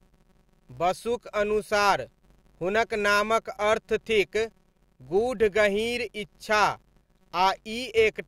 बसुक अनुसार, हुनक नामक अर्थ थिक 'गूढ़ गहीँर इच्छा' आ ई एक